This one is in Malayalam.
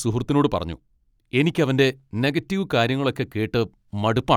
സുഹൃത്തിനോട് പറഞ്ഞു എനിക്ക് അവന്റെ നെഗറ്റീവ് കാര്യങ്ങളൊക്കെ കേട്ട് മടുപ്പാണെന്ന്.